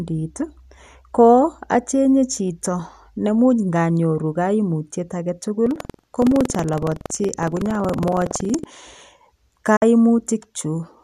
ko ichenge chito nemuche inonyoru kimutyet agetukul koimuch olopotyi akonyomwochi koinutik chuu